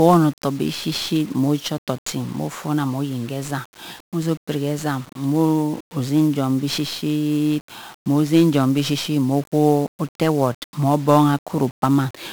wonohtohk bi shi mho cho tohk ting mho fonah mho yin he ezam mho zho pin ezam mho zo ozinjom bishi shi moh zinjom omoh oklo tewod mho bongha akoro saman